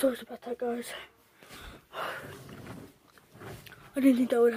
sorry about that, guys. I didn't think that would